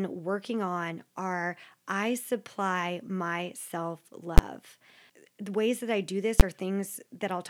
working on are I supply my self love. The ways that I do this are things that I'll